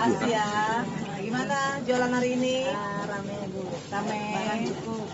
makasih ya. Gimana jualan hari ini? Ah, rame, Bu. Rame. Barang cukup.